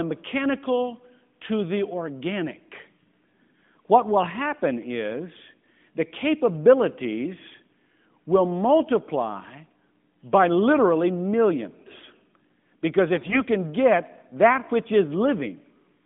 mechanical to the organic, what will happen is the capabilities will multiply by literally millions. Because if you can get that which is living